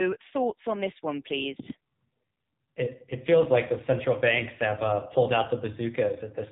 thoughts on this one, please? It, it feels like the central banks have uh, pulled out the bazookas at this